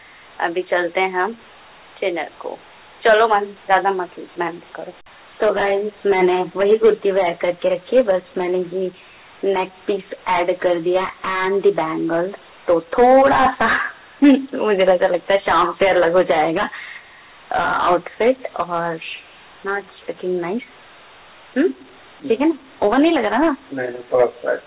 अभी चलते हैं हम डिनर को चलो मन ज्यादा मत मेहनत करो सो so गाइस मैंने वही कुर्ती वेयर करके रखी बस मैंने ये नेक पीस ऐड कर दिया एंड दी बैंगल्स तो थोड़ा सा मुझे ऐसा लगता है शाम से अलग हो जाएगा आउटफिट uh, और नॉट लुकिंग नाइस ठीक है ना ओवर नहीं लग रहा ना नहीं परफेक्ट